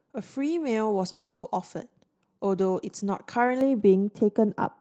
a free meal was offered although it's not currently being taken up on